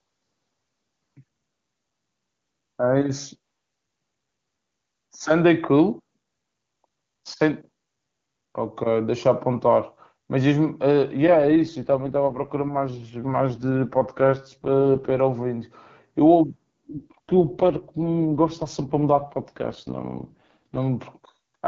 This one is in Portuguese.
É isso. Sunday Cool? Ok, deixa eu apontar. Mas diz-me, eh, yeah, é isso. Eu também estava a procurar mais, mais de podcasts para, para ir ouvindo. Eu que eu perco, hum, gosto de estar sempre a mudar de podcast. Não, não, porque há